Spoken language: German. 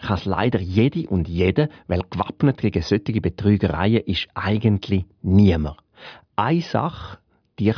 kann es leider jede und jede, weil gewappnet gegen solche Betrügereien ist eigentlich niemand. Eine Sache, die